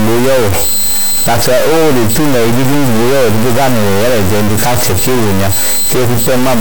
gboo ya ọwẹ lẹ achẹ, oole tum ẹyi duudu ng lẹ ọwẹ ya lẹ ẹjẹnji ku achẹ ku ewo nya, chẹẹ, e kwu pẹ nma amu